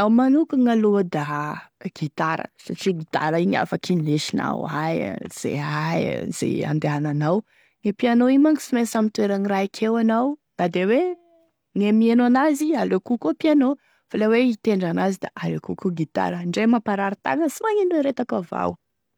Iaho manokagny aloha da guitare, satria guitare igny afaky indesinao aia, ze aia z handehananao, e piano igny manko sy mainsy ame toeragny raiky eo anao na de hoe e miheno an'azy aleiko kokoa piano, fa la hoe hitendry an'azy aleiko kokoa guitare ndre mamparary tagna sy magnino hiaretako avao.